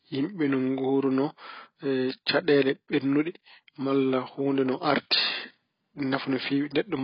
yimɓe no ngooruno, caɗeele ɓennuɗi malla huunde no ardi. Ina nafa no feewi. Neɗɗo